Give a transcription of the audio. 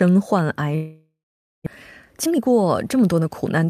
身患癌经历过这么多的苦难，